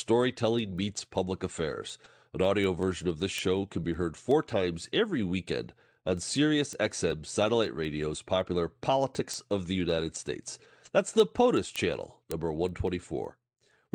storytelling meets public affairs. An audio version of this show can be heard four times every weekend on Sirius XM Satellite Radio's popular Politics of the United States. That's the POTUS channel, number 124.